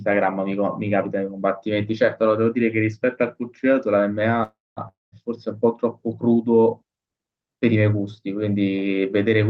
Instagram mi, co- mi capita i combattimenti. Certo, allora devo dire che rispetto al pugilato la MMA forse un po' troppo crudo per i miei gusti, quindi vedere